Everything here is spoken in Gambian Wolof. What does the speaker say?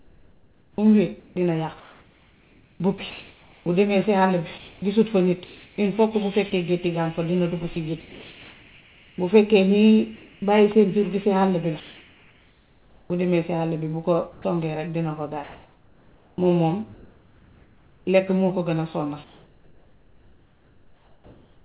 fu mu wéet. Bukki, bu demee si hàll bi, gisu fa nit, in faut que bu fekkee gétt gaa nga fa dina dugg si gétt gi. Bu fekkee ñii bàyyi seen jur gi si hàll bi la. Bu deemee si hàll bi, bu ko songee rekk dina ko gaañ. Moom moom lekk moo ko gën a sonal.